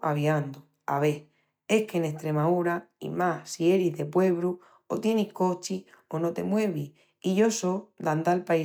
aviandu. Ave, es que en Estremaúra, i más si eris de puebru, o tienis cochi o no te muevis i yo só d'andal paí